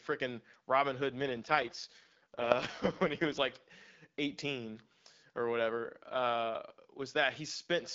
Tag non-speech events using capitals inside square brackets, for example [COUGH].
fricking Robin Hood Men in Tights uh, [LAUGHS] when he was like 18 or whatever, uh, was that he spent